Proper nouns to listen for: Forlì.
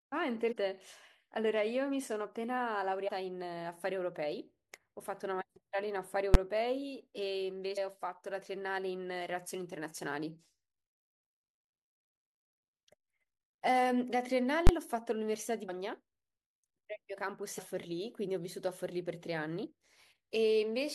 Ah, interessante. Allora, io mi sono appena laureata in eh, affari europei, ho fatto una magistrale in affari europei e invece ho fatto la triennale in eh, relazioni internazionali. Ehm, la triennale l'ho fatta all'Università di Bologna, il mio campus Forlì, quindi ho vissuto a Forlì per tre anni. E invece